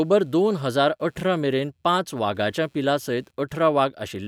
दोन हजार अठरा मेरेन पांच वागाच्यां पिलांसयत अठरा वाग आशिल्ले.